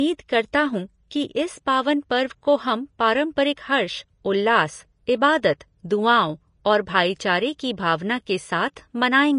उम्मीद करता हूँ कि इस पावन पर्व को हम पारंपरिक हर्ष, उल्लास, इबादत, दुआओ और भाईचारे की भावना के साथ मनाएँगे।